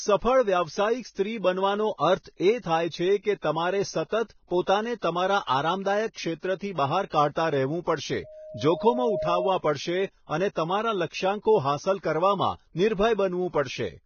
સફળ વ્યાવસયિક સ્ત્રી બનવાનો અર્થ એ થાય છે કે તમારે સતત પોતાને તમારા આરામદાયક ક્ષેત્રથી બહાર કાઢતા રહેવું પડશે, જોખમો ઉઠાવવાં પડશે અને તમારા લક્ષ્યાંકો હાંસલ કરવામાં નિર્ભય બનવું પડશે.